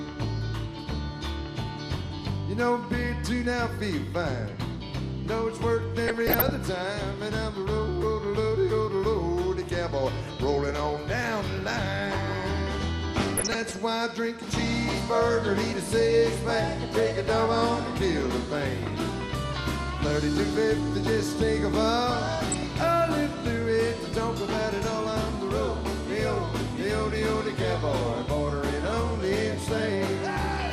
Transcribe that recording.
You know, beat 2 now feel fine. Know it's worked every other time, and I'm a road, road, road, road, cowboy rolling on down the line. And that's why I drink a cheeseburger, eat a six pack, take a Darvon and kill the pain. 3250, just take a fall. I live through it don't go about it all on the road. The old, the old, the old cowboy.